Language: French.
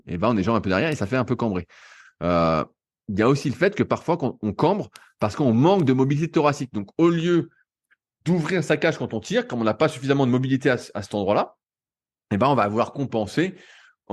eh ben, on est genre un peu derrière et ça fait un peu cambrer. Euh, il y a aussi le fait que parfois quand on cambre parce qu'on manque de mobilité thoracique. Donc au lieu d'ouvrir sa cage quand on tire, comme on n'a pas suffisamment de mobilité à, cet endroit-là, eh ben on va avoir compensé